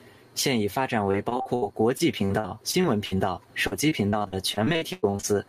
现已发展为包括国际频道、新闻频道、手机频道的全媒体公司